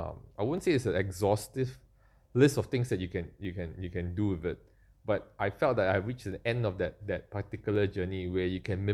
I wouldn't say it's an exhaustive list of things that you can you can you can do with it. But I felt that I reached the end of that that particular journey where you can